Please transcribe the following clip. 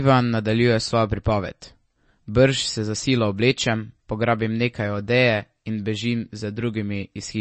Ivan nadaljuje svojo pripoved: 'Brž se za silo oblečem, pograbim nekaj odeje in bežim za drugimi iz